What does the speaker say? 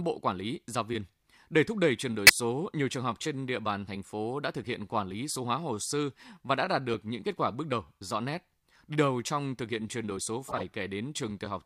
bộ quản lý, giáo viên, để thúc đẩy chuyển đổi số, nhiều trường học trên địa bàn thành phố đã thực hiện quản lý số hóa hồ sơ và đã đạt được những kết quả bước đầu rõ nét. Đi đầu trong thực hiện chuyển đổi số phải kể đến trường tiểu học